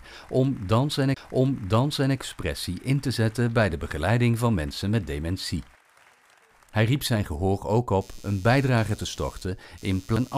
Om dans en expressie in te zetten bij de begeleiding van mensen met dementie. Hij riep zijn gehoor ook op een bijdrage te storten in plaats een afscheidscadeau